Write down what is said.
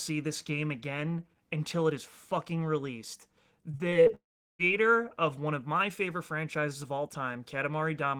see this game again until it is fucking released. The creator of one of my favorite franchises of all time, Katamari